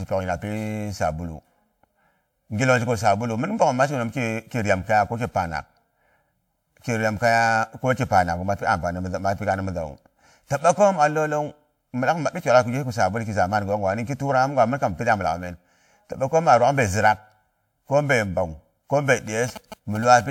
shepyok gin api sabulu. Gilong sheko sabulu. Min bogghom ma sheko ki rayam kaya, ko ki panak. Ki ryam kaya ko ki panakgh mapi amfani nza, mapi gaana mizawu. Ta ɓakai yom a laulauwu, mi mapti ki gwa laghai ko ma yiko sabulu. Irii ki zamani gook ngwa, ki turawamigwa, min kam mipi damu laghai miin. Ta ɓakaiyom ma rwag be zirak, ko bei bow, ko be dyes mi iwaba